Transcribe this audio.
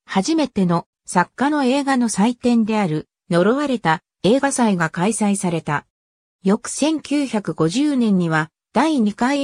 初めての作家の映画の祭典である、呪われた映画祭が開催された。翌1950年には、第2回